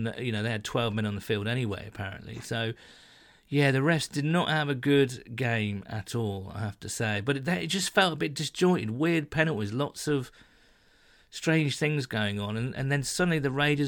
you know they had twelve men on the field anyway, apparently. So yeah, the rest did not have a good game at all, I have to say. But it, it just felt a bit disjointed. Weird penalties, lots of strange things going on. And, and then suddenly the Raiders